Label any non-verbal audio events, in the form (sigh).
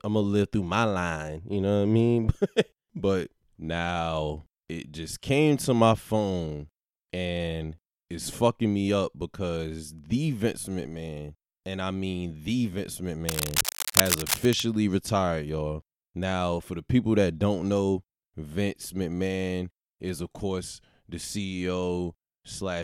I'm gonna live through my line. You know what I mean? (laughs) but now it just came to my phone and it's fucking me up because the Vince McMahon, and I mean the Vince McMahon, has officially retired, y'all. Now, for the people that don't know, Vince McMahon is, of course, the CEO slash